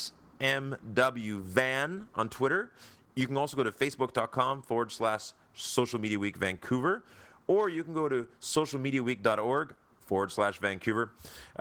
MW Van on Twitter. You can also go to facebook.com forward slash social media week Vancouver, or you can go to socialmediaweek.org forward slash Vancouver.